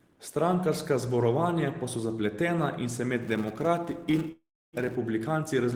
Strankarska zborovanja pa so zapletena in se med demokrati in republikanci